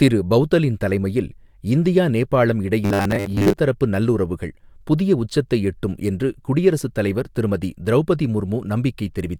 திரு பௌதலின் தலைமையில் இந்தியா நேபாளம் இடையிலான இரு தரப்பு நல்லுறவுகள் புதிய உச்சத்தை எட்டும் என்று குடியரசுத் தலைவர் திருமதி திரௌபதி முர்மு நம்பிக்கை